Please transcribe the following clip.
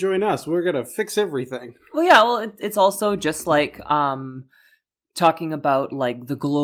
join us. We're gonna fix everything. Well, yeah. Well, it's also just like um, talking about like the global